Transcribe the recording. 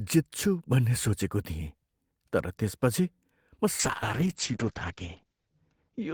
जित्छु भन्ने सोचेको थिएँ तर त्यसपछि म साह्रै छिटो थाकेँ। यो